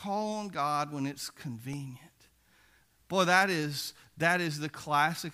Call on God when it's convenient. Boy, that is, that is the classic